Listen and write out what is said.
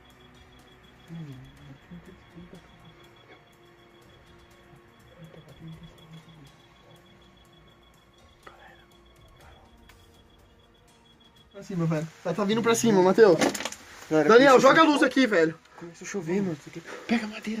Thank you. É pra cima, velho. Ela tá, tá vindo pra uhum. cima, Matheus. Daniel, joga a luz aqui, velho. Começou a chover, mano. Você quer pegar Pega a madeira,